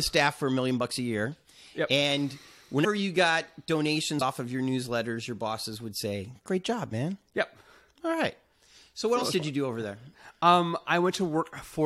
staff for a million bucks a year. Yep. And whenever you got donations off of your newsletters, your bosses would say, "Great job, man." Yep. All right. So what so else did you do over there? Um, I went to work for